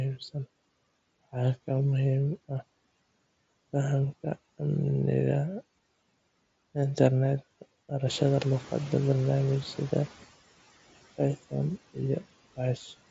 muhiimsan waxaa ka mid ah fahamka amniga internetka, barashada luuqadaha barnaamijyada sida Python iyo Bash,